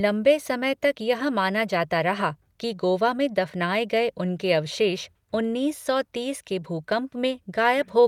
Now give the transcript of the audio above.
लंबे समय तक यह माना जाता रहा कि गोवा में दफनाए गए उनके अवशेष उन्नीस सौ तीस के भूकंप में गायब हो